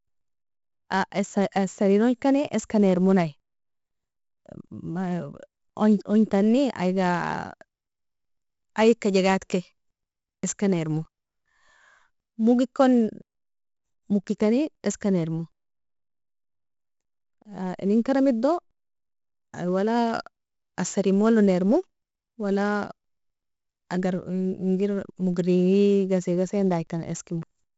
Ay sarin ognkani eska nermon ay. ogntani ayga aika jagadke, eksa nermo, mogikon mokikani eska nermo, inen karamido ay wala asrin mola nermo, wala agar ingir mogrei gasi gasi dakan iskemo.